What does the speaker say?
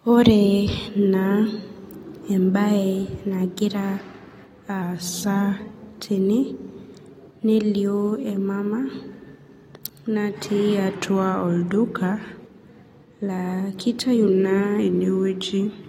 Ore naa embae nagira aasa tene nelio emama natii atua oldukala kitau na enewui